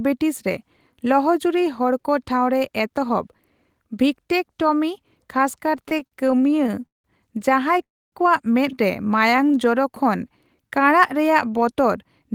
diabetes ᱨᱮ ᱞᱚᱦᱚᱡᱩᱨᱤ ᱦᱚᱲᱠᱚ ᱴᱷᱟᱣᱨᱮ ᱮᱛᱚᱦᱚᱵ ᱵᱷᱤᱠᱴᱨᱮᱠᱴᱚᱢᱤ ᱠᱷᱟᱥᱠᱟᱨᱛᱮ ᱠᱟᱹᱢᱤᱭᱟ, ᱡᱟᱸᱦᱟᱭ ᱠᱚᱣᱟᱜ ᱢᱮᱸᱫᱽᱨᱮ ᱢᱟᱭᱟᱝ ᱡᱚᱨᱚ ᱠᱷᱚᱱ ᱠᱟᱬᱟᱜ ᱨᱮᱭᱟᱜ ᱵᱚᱛᱚᱨ